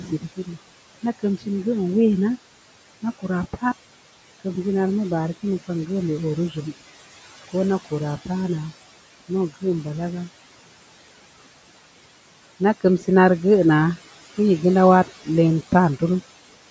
liisi rii kiini, nda keumsin geun wenaa, nda koraa, paanaa, keumsinaa mu baa rii kii nii, kpang geuh oo rii teu zuum. koo ndaa koraa paah naa, neuw geun balagaa, nda keusiinaa rii geunaa, ii geu nda wad lem paan tuu ruu,